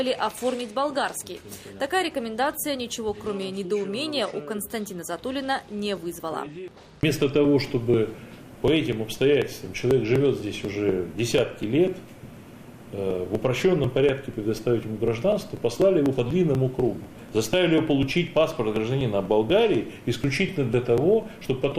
оформить болгарский. Такая рекомендация ничего, кроме недоумения, у Константина Затулина не вызвала. Вместо того, чтобы по этим обстоятельствам человек живет здесь уже десятки лет – Э, в упрощенном порядке предоставить ему гражданство, послали его по длинному кругу. Заставили его получить паспорт гражданина Болгарии исключительно для того, чтобы потом